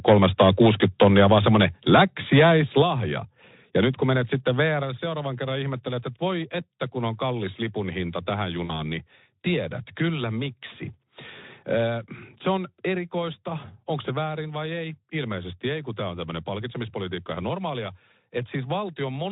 360 tonnia, vaan semmoinen läksiäislahja. Ja nyt kun menet sitten VR seuraavan kerran ihmettelet, että voi että kun on kallis lipun hinta tähän junaan, niin tiedät kyllä miksi. Se on erikoista. Onko se väärin vai ei? Ilmeisesti ei, kun tämä on tämmöinen palkitsemispolitiikka ihan normaalia. Että siis valtion